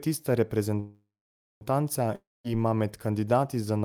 tista reprezentanca, ima med kandidati za